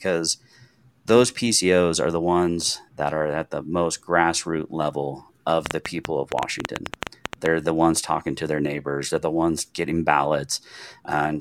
because those PCOs are the ones that are at the most grassroots level of the people of Washington. They're the ones talking to their neighbors. They're the ones getting ballots uh, and